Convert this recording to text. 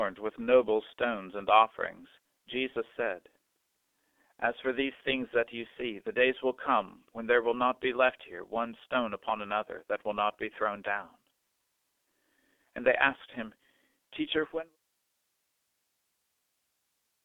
with noble stones and offerings, Jesus said, As for these things that you see, the days will come when there will not be left here one stone upon another that will not be thrown down. And they asked him, Teacher, when will these things be? And what will be the sign